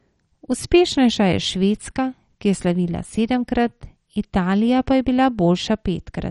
Uspešnejša je Švedska, ki je slavila sedemkrat, Italija pa je bila boljša petkrat.